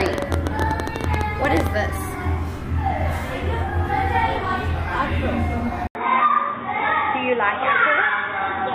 Three. What is this? Apple you like apples?